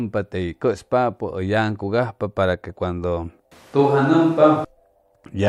chumpa tey ospapo ty yagaj cugajpa para que cuando fijangompa ya